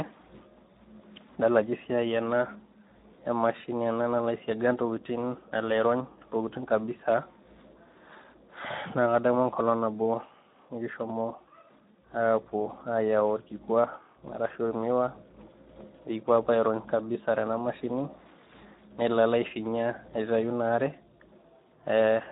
nadol ajoo siai ana emashini naloo aisiaga ntokitin naloo airony' intokiting' kabisaa. Naa kadamu nkolong naboo nikishomoo apoo ayau lkikwaa arashu miwa nipoo apaa airony' kabisaa tena mashini neloo aifinyaa aitaiyuu naa aare, ee